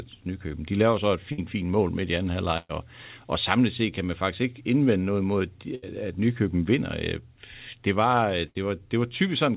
til Nykøben. De laver så et fint, fint mål midt i anden halvleg, og, og samlet set kan man faktisk ikke indvende noget mod, at, Nykøben vinder. Øh, det var, det, var, det var typisk sådan en